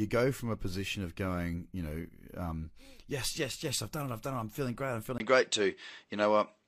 you go from a position of going, you know, um, yes, yes, yes, I've done it, I've done it, I'm feeling great, I'm feeling great, to, you know what,